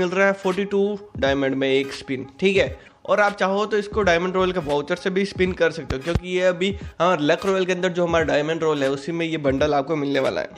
रहा है 42 डायमंड में एक स्पिन ठीक है और आप चाहो तो इसको डायमंड रोल के वाउचर से भी स्पिन कर सकते हो क्योंकि ये अभी हमारे लक रॉयल के अंदर जो हमारा डायमंड रोल है उसी में ये बंडल आपको मिलने वाला है